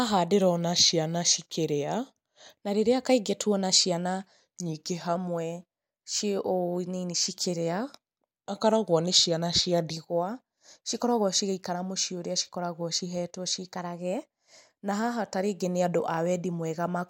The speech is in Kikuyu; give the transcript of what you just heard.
Haha ndĩrona ciana cikĩrĩa, na rĩrĩa kaingĩ tuona ciana nyingĩ hamwe ciĩ ũũ nini cikĩrĩa ikoragwa nĩciana cia ndigũa cikoragwa cigĩikara mũciĩ ũríĩ cikoragwa cihetwe ciikarage, na haha ta rĩngĩ nĩandũ awendi mwega